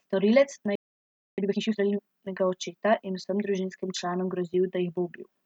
Storilec naj bi v hiši ustrelil njunega očeta in vsem družinskim članom grozil, da jih bo ubil.